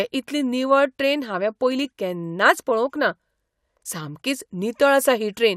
इतली निवळ ट्रेन हांवें पयलीं केन्नाच पळोवंक ना! सामकीच नितळ आसा ही ट्रेन!